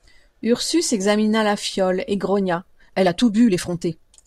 Ursus examina la fiole, et grogna: — Elle a tout bu, l’effrontée!